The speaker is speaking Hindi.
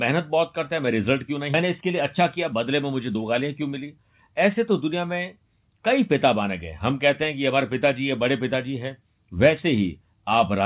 मेहनत बहुत करते हैं मैं रिजल्ट क्यों नहीं मैंने इसके लिए अच्छा किया बदले में मुझे दो गालियाँ क्यों मिली ऐसे तो दुनिया में कई पिता माने गए हम कहते हैं कि हमारे पिताजी ये बड़े पिताजी हैं वैसे ही आप